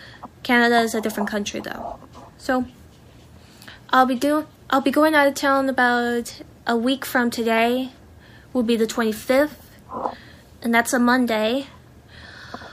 Canada is a different country though. So I'll be doing I'll be going out of town about a week from today will be the 25th and that's a Monday.